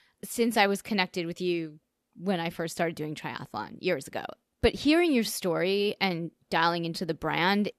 Since I was connected with you when I first started doing triathlon years ago. But hearing your story and dialing into the brand,